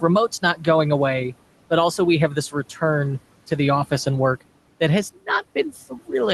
remote's not going away, but also we have this return to the office and work that has not been thrilling